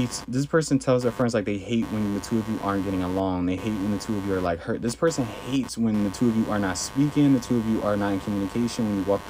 hates this person tells their friends like they hate when the two of you aren't getting along they hate when the two of you are like hurt this person hates when the two of you are not speaking the two of you are not in communication when you walked